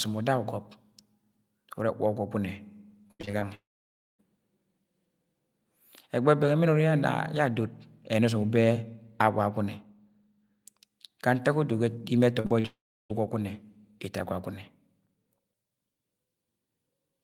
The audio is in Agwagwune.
ọsọm uda ugọb urẹ wa ọgwọgunẹ urre je gange, ẹgbe bẹng ẹmẹn ọrǫk yẹ adod ẹna ọsọm ubo yẹ agwagune ga ntak odo ga imie ẹtọgbọ ọgwọgunẹ ito agwagune,